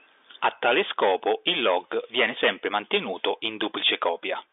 A tal scopo il Log viene sempre mantenuto in duplice copia.